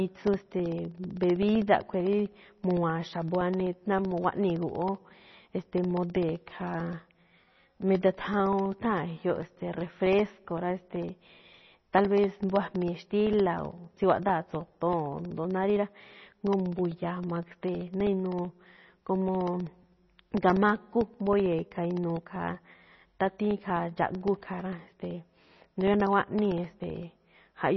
guanitsu, e̱ste̱e̱, bebida khue̱n rí mu̱wa̱a̱n xuabanii ná mu̱guáꞌníi̱ guꞌwúún. E̱ste̱e̱, modee̱ khaa, meda thawuun, tháa̱n e̱jyoꞌ, refresco rá, e̱ste̱e̱, tal vez mbóó a̱jmi̱i xtíla̱ o tsí guáꞌdáa̱ tso̱toon, oo jndo náá rí rá, jngó mbuya̱a̱ ma̱tii̱n ná inuu, como ngamaku mboye̱e̱ khaa inuu, khaa tátíín khaa dxáꞌgú khaa rá. Ste̱e̱, ndóo yáá naguáꞌníi, e̱ste̱e̱, jaꞌyoo